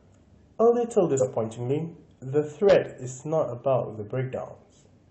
a little disappointingly the thread is not about the breakdowns